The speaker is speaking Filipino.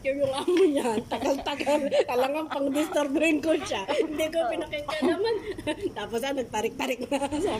yung amo niya. Tagal-tagal. Talagang pang-disturb rin ko siya. Hindi ko pinakita naman. Tapos ah, nagtarik-tarik na. Sabi